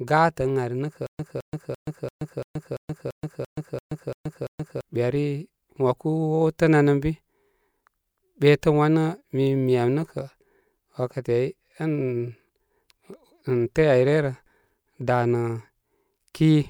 gabartə ə arinə kə ɓeri mo 'waku wow tənam ən bi betəm wanə mi mi mi ami nə kə' wakati ai ən mm tə ai re rə da nə' ki